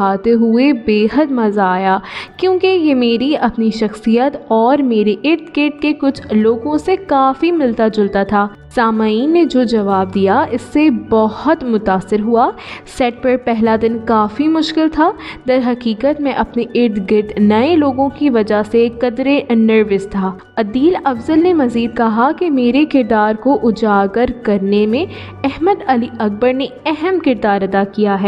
हुए बेहद मज़ा आया क्योंकि ये मेरी अपनी शख्सियत और मेरे इर्द गिर्द के कुछ लोगों से काफ़ी मिलता जुलता था सामयीन ने जो जवाब दिया इससे बहुत मुतासर हुआ सेट पर पहला दिन काफ़ी मुश्किल था दर हकीकत मैं अपने इर्द गिर्द नए लोगों की वजह से कदरे नर्वस था अदील अफजल ने मज़ीद कहा कि मेरे किरदार को उजागर करने में अहमद अली अकबर ने अहम किरदार अदा किया